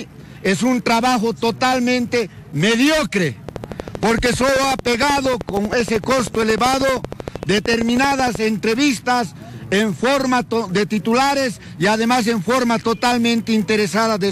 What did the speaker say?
es un trabajo totalmente mediocre porque solo ha pegado con ese costo elevado determinadas entrevistas en forma de titulares y además en forma totalmente interesada,